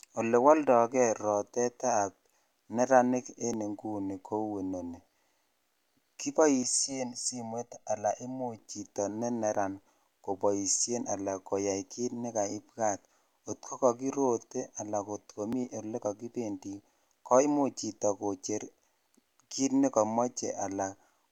olewoldogee roteet eb neranik en inguni kouu inoni, kiboishen simoiit anan imuch chito neneraan koboishen alaan koyaai kiit negaibwaat, kot kogagirote anan komii olegagibendii koimuch chito kocheer kiit negagimoche alan